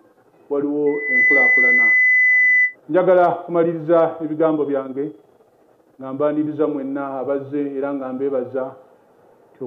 waliwo enkulaakulana njagala kumaliriza ebigambo byange nga mbaniriza mwenna abazze era nga mbeebaza nti